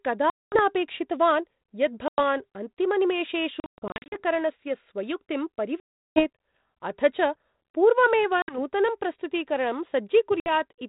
कदापि न अपेक्षितवान् यत् भवान् अन्तिमनिमेषेषु कार्यकरणस्य स्वयुक्तिं परिवर्तयेत्, अथ च पूर्वमेव नूतनं प्रस्तुतीकरणं सज्जीकुर्याद्